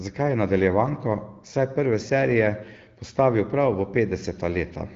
zakaj je nadaljevanko, vsaj prve serije, postavil prav v petdeseta leta.